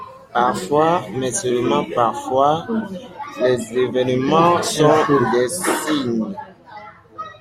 Parfois, mais seulement parfois, les évènements sont des signes.